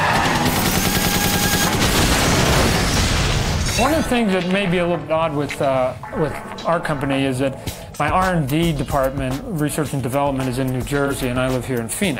One of the things that may be a little bit odd with, uh, with our company is that my R&D department, research and development, is in New Jersey, and I live here in Phoenix.